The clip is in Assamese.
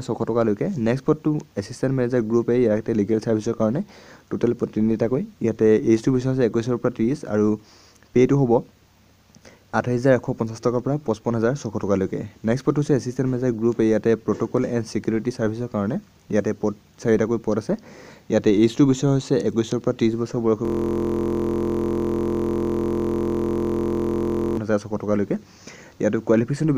ছশ টকালৈকে নেক্সট পদটো এছিষ্টেণ্ট মেনেজাৰ গ্ৰুপ এ ইয়াতে লিগেল চাৰ্ভিছৰ কাৰণে টোটেল তিনিটাকৈ ইয়াতে এইজটো বিচৰা হৈছে একৈছৰ পৰা ত্ৰিছ আৰু পে'টো হ'ব আঠ হাজাৰ এশ পঞ্চাছ টকাৰ পৰা পঁচপন্ন হাজাৰ ছশ টকালৈকে নেক্সট পদটো হৈছে এছিষ্টেণ্ট মেজাৰ গ্ৰুপ ইয়াতে প্ৰট'কল এণ্ড ছিকিউৰিটি ছাৰ্ভিচৰ কাৰণে ইয়াতে পদ চাৰিটাকৈ পদ আছে ইয়াতে এইজটো বিষয় হৈছে একৈছৰ পৰা ত্ৰিছ বছৰ বয়সৰ হাজাৰ ছশ টকালৈকে ইয়াতো কোৱালিফিকেশ্যনটো